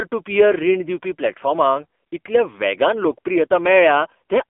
two peer रीण दिवपी प्लॅटफॉर्मांक इतल्या वेगान लोकप्रियता मेळ्ळ्या तें